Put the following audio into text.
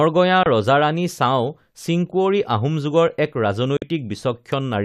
গঞা ৰজা ৰানী চাও চিংকুৱৰী আহোম যুগৰ এক ৰাজনৈতিক বিচক্ষন নাৰী